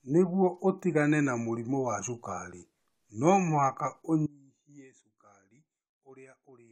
Nĩguo ũtigane na mũrimũ wa cukari no mũhaka